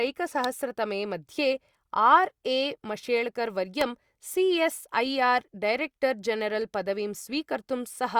मध्ये R. A. Mashelkar वर्यं सि.एस्.ऐ.आर्. Director general पदवीं स्वीकर्तुं सः